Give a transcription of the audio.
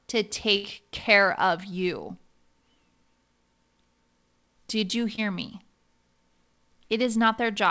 to take care of you. Did you hear me? It is not their job.